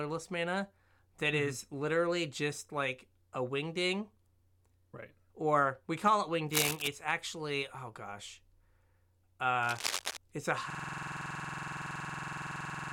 mana that mm-hmm. is literally just like a wing ding. Right. Or we call it wing ding. It's actually, oh gosh, uh, it's a hype